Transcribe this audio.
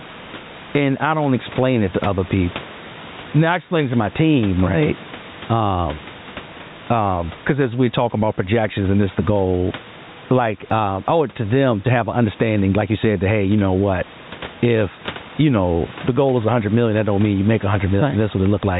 And I don't explain it to other people. Now I explain it to my team, mm-hmm. right? Um, um, because as we talk about projections and this the goal, like um, I owe it to them to have an understanding, like you said, that hey, you know what, if you know the goal is 100 million, that don't mean you make 100 million. Right. That's what it looked like,